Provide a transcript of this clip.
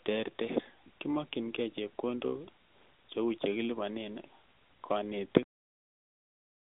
terter. Kimakchingei chepkondok cheu che kilipanen kanetik